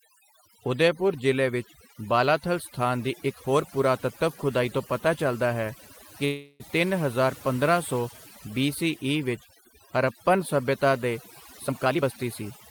ਉਦੈਪੁਰ ਜ਼ਿਲ੍ਹੇ ਵਿੱਚ ਬਾਲਾਥਲ ਸਥਾਨ ਦੀ ਇੱਕ ਹੋਰ ਪੁਰਾਤੱਤਵ ਖੁਦਾਈ ਤੋਂ ਪਤਾ ਚਲਦਾ ਹੈ ਕਿ ਤਿੰਨ ਹਜ਼ਾਰ ਪੰਦਰਾਂ ਸੌ ਬੀ. ਸੀ. ਈ. ਵਿੱਚ ਹਰਪਨ ਸੱਭਿਅਤਾ ਦੇ ਸਮਕਾਲੀ ਬਸਤੀ ਸੀ।